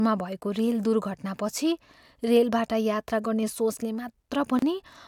भएको रेल दुर्घटनापछि रेलबाट यात्रा गर्ने सोचले मात्र पनि